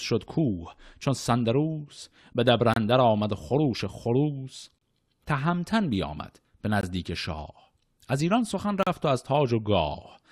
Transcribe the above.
شد کوه چون سندروس به دبرندر آمد خروش خروس تهمتن بیامد به نزدیک شاه از ایران سخن رفت و از تاج و گاه